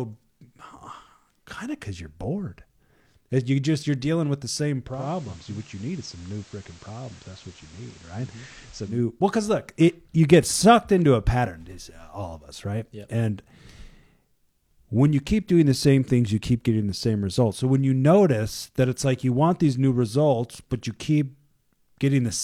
kind of because you're bored. You just you're dealing with the same problems. Mm-hmm. What you need is some new freaking problems. That's what you need, right? Mm-hmm. Some new. Well, because look, it you get sucked into a pattern. Is uh, all of us, right? Yep. And when you keep doing the same things, you keep getting the same results. So when you notice that it's like you want these new results, but you keep getting the